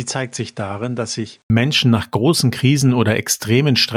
zeigt sich darin, dass sich Menschen nach großen Krisen oder extremen